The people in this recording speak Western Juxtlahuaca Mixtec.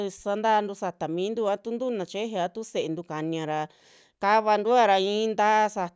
santantu sata mintu, a tuu ntu'u na cheje a tuu se'entu kania ra kavantua ra i'in taa satantu